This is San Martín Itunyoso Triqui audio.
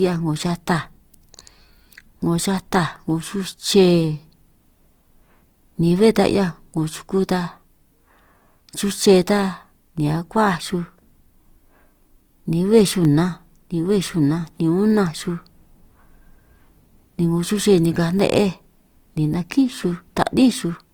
ki'hiaj 'ngo xataj, 'ngo xataj 'ngo xuche ni bé ta 'hiaj 'ngo xuku ta xuche ta ni akuaj xuj, ni béj xuj nnanj ni bé xuj nnanj ni unanj xuj ni 'ngo xuche nika ne'ej, ni nakín xuj ta'ní xuj